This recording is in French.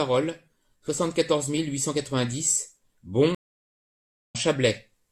Beffarol, soixante-quatorze mille huit cent quatre-vingt-dix Bons-en-Chablais